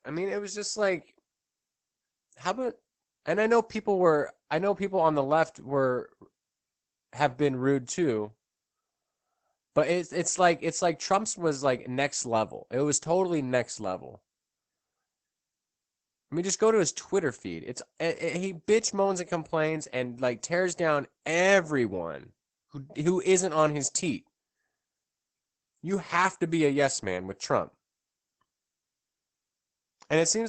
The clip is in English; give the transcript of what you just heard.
I mean, it was just like, how about and I know people were, I know people on the left were, have been rude too. But it's, it's like, it's like Trump's was like next level. It was totally next level. I mean, just go to his Twitter feed. It's, it, eh, it, eh, he bitch moans and complains and like tears down everyone who, who isn't on his teat. You have to be a yes man with Trump. And it seems